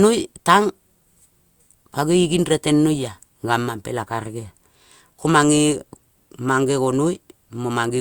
tang pangoi nging riotengnoi gamang pela karege ea. Ko mangesonoi, mang